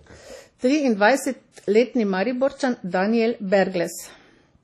Triindvajsetletni Mariborčan Danijel Berglez.